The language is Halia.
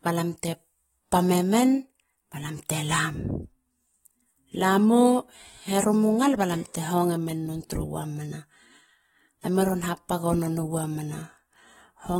balamte pamemen balamte lam. lamo heruma ngal balam te hongo men turu wamana.